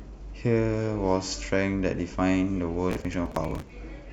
here was strength that define the world's definition of power